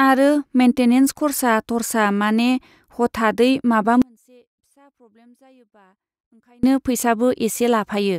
आरो मेइन्टेनेन्स खरसा टरसा माने हथादयै माबा ओंखायनो फैसाबो इसे लाफायो।